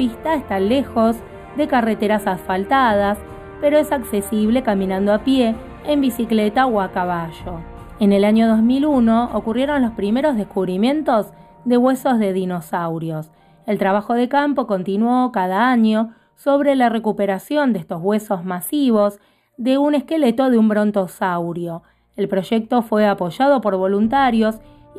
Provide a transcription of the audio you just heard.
pista está lejos de carreteras asfaltadas, pero es accesible caminando a pie, en bicicleta o a caballo. En el año 2001 ocurrieron los primeros descubrimientos de huesos de dinosaurios, el trabajo de campo continuó cada año sobre la recuperación de estos huesos masivos de un esqueleto de un brontosaurio. El proyecto fue apoyado por voluntarios